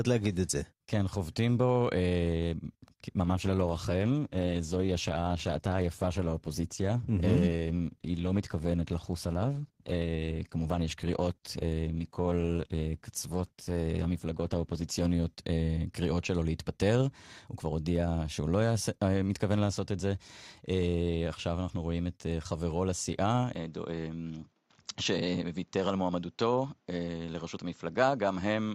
להגיד את זה. כן, חובטים בו, אה, ממש ללא רחם, אה, זוהי השעה, שעתה היפה של האופוזיציה. Mm-hmm. היא לא מתכוונת לחוס עליו. אה, כמובן, יש קריאות מכל קצוות המפלגות האופוזיציוניות, קריאות שלו להתפטר. הוא כבר הודיע שהוא לא יעשה, מתכוון לעשות את זה. עכשיו אנחנו רואים את חברו לסיעה, שוויתר על מועמדותו אה, לראשות המפלגה, גם הם